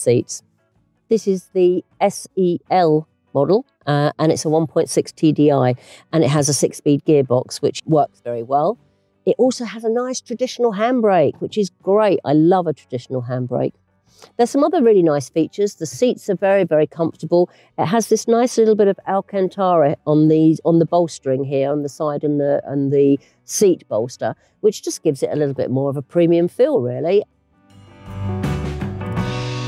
seats. This is the SEL model, uh, and it's a 1.6 TDI, and it has a six-speed gearbox, which works very well. It also has a nice traditional handbrake, which is great. I love a traditional handbrake. There's some other really nice features. The seats are very, very comfortable. It has this nice little bit of Alcantara on the on the bolstering here on the side and the and the seat bolster, which just gives it a little bit more of a premium feel, really.